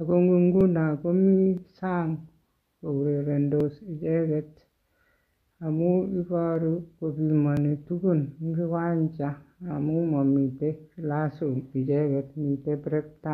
ak ko ng'unon komii sang kourerendos icheket amun iboru kopimoni tukun eng' kiwanja amun momiten class room icheket miten break